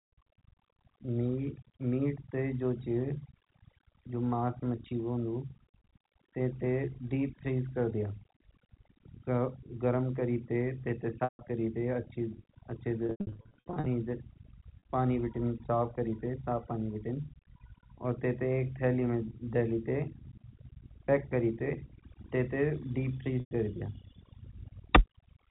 जु मॉस ची वेते हम भोत तरह से मतलबकी भोत दिन तक रख सकन वेके माँसा जन काटी के अछि तरह से ध्वे -धा के वेगा भीतरा भी अलग-अलग चीज़ निकल ड्योड मतलब ऊते भी अलग -अलग हम अर सूखे ते रख सकन अर माँस जन हम टांग दयोला भक़रा माँस ची वे हम टांग दयोला जान जु ठंडा इलाका म छिन उ भी भोत दिन तक चलन उ भी खराब नी वोन वे हम रोस्ट करके भी मतलब भूँड के भी रख सकन, वेगा मांसो हम अचार बड़ेते रख सकें अर सूखे ते सकसु बड़ेते भी रख सकन।